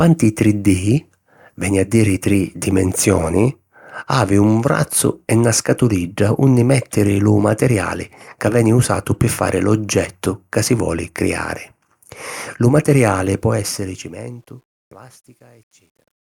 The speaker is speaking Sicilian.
stampanti tri D, veni a diri tri dimensioni, havi un vrazzu e na scatulidda unni mèttiri lu materiali ca veni usatu pi fari l'oggettu ca si voli criari. Lu materiali po èssiri cimentu, plàstica eccètera.